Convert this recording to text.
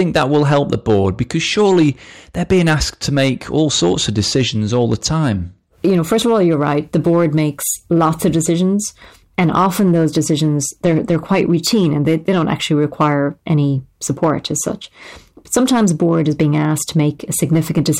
think that will help the board? Because surely they're being asked to make all sorts of decisions all the time. You know, first of all, you're right. The board makes lots of decisions, and often those decisions they're they're quite routine and they, they don't actually require any support as such. But sometimes a board is being asked to make a significant